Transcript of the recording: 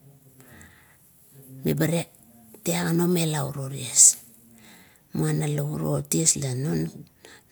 Eba ra teara ma me laurup uro ties, muana la uro ties